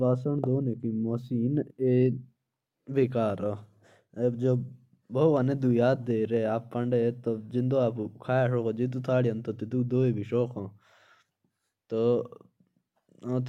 जोथे बर्तन होते ह वो में खुद ही धोते